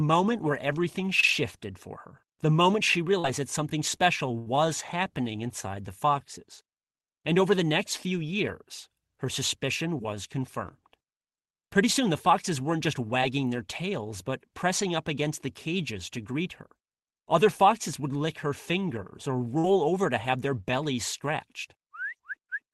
moment where everything shifted for her, the moment she realized that something special was happening inside the foxes. And over the next few years, her suspicion was confirmed. Pretty soon, the foxes weren't just wagging their tails, but pressing up against the cages to greet her. Other foxes would lick her fingers or roll over to have their bellies scratched.